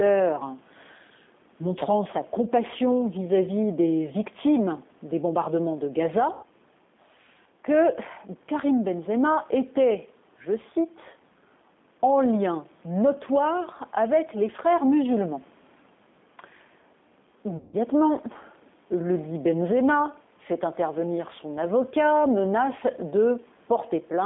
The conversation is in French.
footballeur montrant sa compassion vis-à-vis -vis des victimes des bombardements de Gaza, que Karim Benzema était, je cite, en lien notoire avec les frères musulmans. Immédiatement, le dit Benzema fait intervenir son avocat, menace de porter